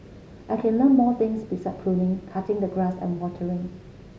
I can learn more things beside pruning cutting the grass and watering